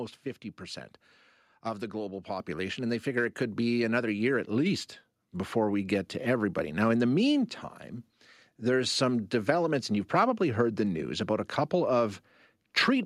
50% of the global population. And they figure it could be another year at least before we get to everybody. Now, in the meantime, there's some developments, and you've probably heard the news about a couple of treatment